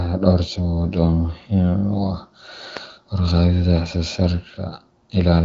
hayaa dhowr sababood oo muhiim u ah kor u qaadidda wax soosaarka,